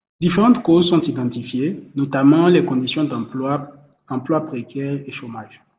Différentes causes sont identifiées, notamment les conditions d’emploi, emploi précaire et chômage.